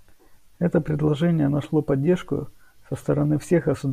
Это предложение нашло поддержку со стороны всех